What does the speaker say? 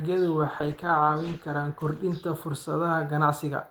Dalagyadu waxay kaa caawin karaan kordhinta fursadaha ganacsiga.